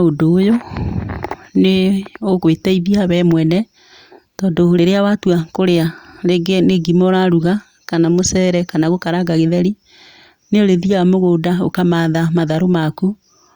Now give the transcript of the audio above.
ũndũ ũyũ, nĩ ũgũĩteithia we mwene, tondũ rĩrĩa watua kũrĩa, rĩngĩ nĩ ngima ũraruga, kana mũcere kana gũkaranga gĩtheri, nĩũrĩthiaga mũgũnda ũkamatha matharũ maku,